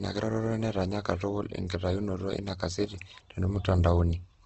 ina kiroroto netanya katukul enkitayunoto eina kaseti tomutandaoni.